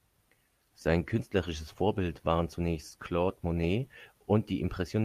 Sein künstlerisches Vorbild waren zunächst Claude Monet und die Impressionisten.